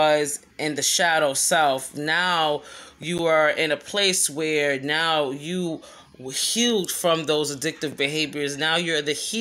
was in the shadow self. Now you are in a place where now you huge from those addictive behaviors. Now you're the